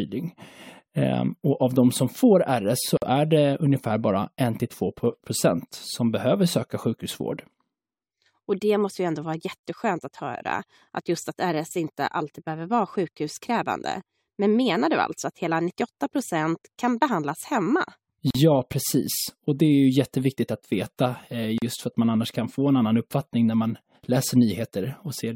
förkylning. Ehm, och av de som får RS så är det ungefär bara 1-2 procent som behöver söka sjukhusvård. Och det måste ju ändå vara jätteskönt att höra, att just att RS inte alltid behöver vara sjukhuskrävande. Men menar du alltså att hela 98 procent kan behandlas hemma? Ja, precis. Och det är ju jätteviktigt att veta, eh, just för att man annars kan få en annan uppfattning när man läser nyheter och ser